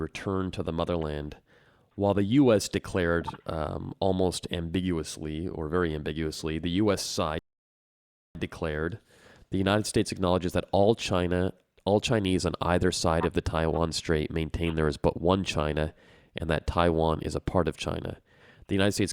returned to the motherland, while the U.S. declared um, almost ambiguously, or very ambiguously, the U.S. side declared the United States acknowledges that all China, all Chinese on either side of the Taiwan Strait maintain there is but one China, and that Taiwan is a part of China. The United States